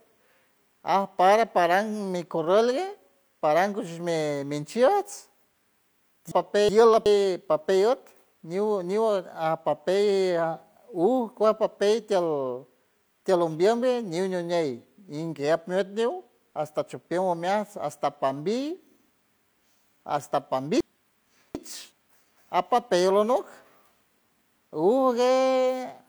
aj para paran mi korrul gue paran kuchuj mi- mi minchiejts tiel apapey papey ut ñiw- ñiw apapey uj kuaj papey tiel tiel ombiem be ñiw ñuñey inguiep muet niw hasta chupien umiats hasta pambi hasta pambich apapey olonok uj gue